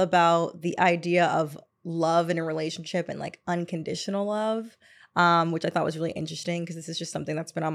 about the idea of love in a relationship and like unconditional love, um, which I thought was really interesting because this is just something that's been on